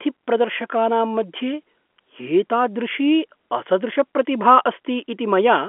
वीथिप्रदर्शकानां मध्ये एतादृशी असदृशप्रतिभा अस्ति इति मया